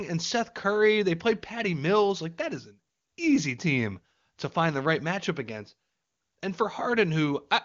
and Seth Curry. They play Patty Mills. Like, that is an easy team to find the right matchup against. And for Harden, who I,